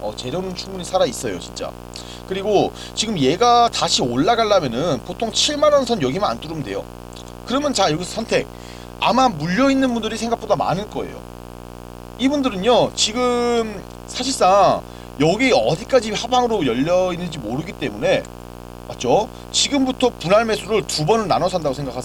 어, 재료는 충분히 살아있어요. 진짜 그리고 지금 얘가 다시 올라가려면은 보통 7만원 선 여기만 안 뚫으면 돼요. 그러면 자 여기서 선택. 아마 물려있는 분들이 생각보다 많을 거예요. 이분들은요 지금 사실상 여기 어디까지 하방으로 열려있는지 모르기 때문에 맞죠? 지금부터 분할 매수를 두 번을 나눠산다고 생각하세요.